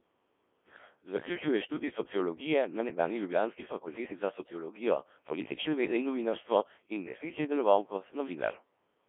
Zaključil je študij sociologije na nekdanji ljubljanski Fakulteti za sociologijo, politične vede in novinarstvo in deset let deloval kot novinar.